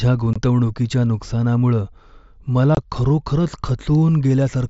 गुंतवणुकीच्या नुकसानामुळं मला खरोखरच खचून गेल्यासारखं